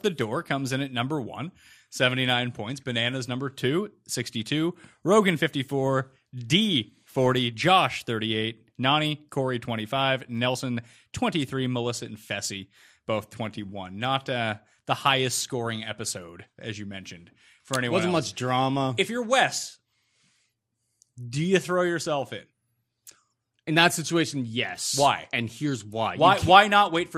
the door, comes in at number one, 79 points. Bananas number two, 62. Rogan 54. Dee 40. Josh 38. Nany, Cory 25. Nelson 23. Melissa and Fessy both 21. Not uh, the highest scoring episode, as you mentioned for anyone. Wasn't else. much drama. If you're Wes, do you throw yourself in? In that situation, yes. Why? And here's why. Why? not Why not wait for